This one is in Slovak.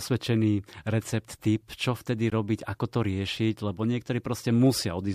osvedčený recept, typ, čo vtedy robiť, ako to riešiť, lebo niektorí proste musia odísť